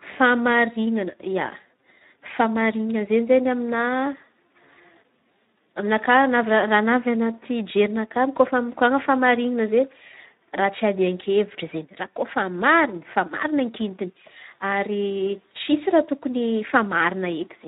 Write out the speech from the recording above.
Fahamarin̈ana, ia, fahamarin̈ana izen̈y izen̈y aminahy. Aminakà navy raha navy anaty jerinakà kôfa mikoran̈a fahamarin̈ana izen̈y. Raha tsy iadia kevitry zay raha koa fa mariny efa mariny akidiny ary tsisy raha tokony efa marina eky izen̈y